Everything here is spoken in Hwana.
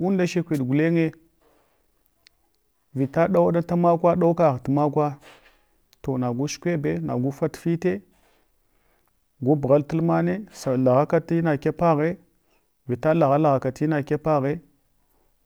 unda shakwiɗ gulenye, vita ɗawanata makwa ɗau kagh tu makwa to nagu shukwabe nagu fat fite, gu bughal tul mane, sa laghaka tina kyapaghe, vita lagha laghaka tina kyapaghe,